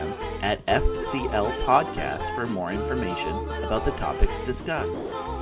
at FCL Podcast for more information about the topics discussed.